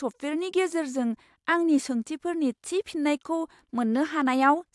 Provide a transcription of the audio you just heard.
सफ्टवेयारनि गेजेरजों आंनि सोंथिफोरनि थि फिननायखौ मोन्नो हानायाव